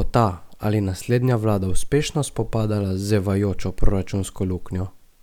ta ali naslednja vlada uspešno spopadala z zevajočo proračunsko luknjo?